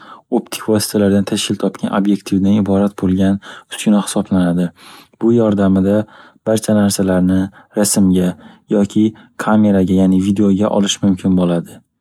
optik vositalardan tashkil topgan obyektivdan iborat bo'lgan uskuna hisoblanadi, bu yordamida barcha narsalarni rasmga, yoki kameraga, ya'ni videoga olish mumkin bo'ladi.